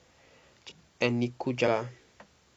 and Nikujaga